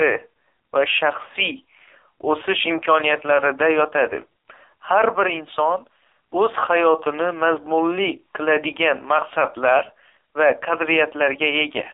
va shaxsiy o‘sish imkoniyatlarida yotadi. Har bir inson o‘z hayotini mazmunli qiladigan maqsadlar va qadriyatlarga ega.